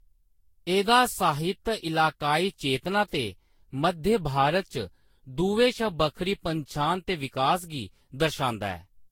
एह्‌‌‌दा साहित्य इलाकाई चेतना ते मध्य भारत च दुएं शा बक्खरी पन्छान दे विकास गी दर्शांदा ऐ।